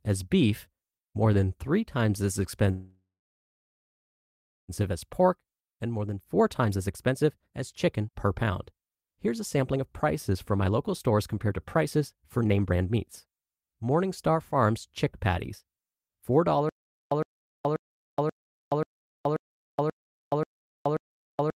as beef, more than three times as expensive as pork, and more than four times as expensive as chicken per pound. Here's a sampling of prices from my local stores compared to prices for name brand meats. Morningstar Farms chick patties, $4.99